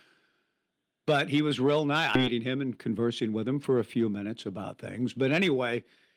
But he was real nice. I meeting him and conversing with him for a few minutes about things. But anyway,